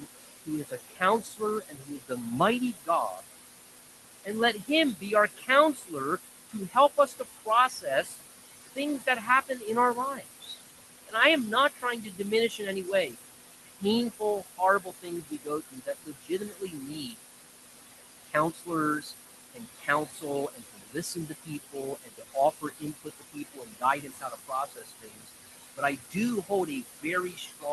who is a counselor and who is the mighty God and let Him be our counselor to help us to process things that happen in our lives. And I am not trying to diminish in any way painful, horrible things we go through that legitimately need counselors and counsel and to listen to people and to offer input to people and guidance how to process things. But I do hold a very strong